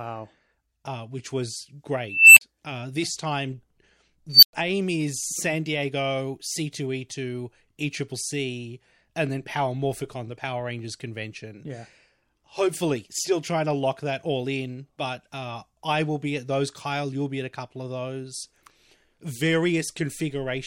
Wow, uh, which was great. Uh, this time, aim is San Diego, C two E two, E triple C and then Power Morphicon, the Power Rangers convention. Yeah. Hopefully, still trying to lock that all in, but uh, I will be at those. Kyle, you'll be at a couple of those. Various configurations